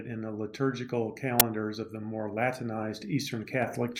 in the liturgical calendars of the more Latinized Eastern Catholic